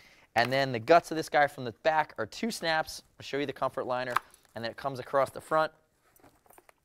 And then the guts of this guy from the back are two snaps. I'll show you the comfort liner. And then it comes across the front.